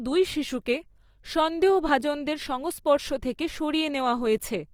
দুই শিশুকে সন্দেহভাজনদের সংস্পর্শ থেকে সরিয়ে নেওয়া হয়েছে।